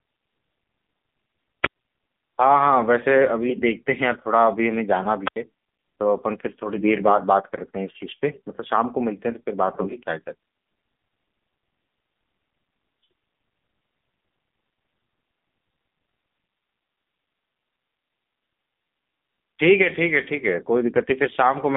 हाँ हाँ वैसे अभी देखते हैं यार थोड़ा अभी हमें जाना भी है तो अपन फिर थोड़ी देर बाद बात करते हैं इस चीज पे मतलब शाम को मिलते हैं तो फिर बात होगी क्या कहते हैं ठीक है ठीक है ठीक है कोई दिक्कत नहीं फिर शाम को मैं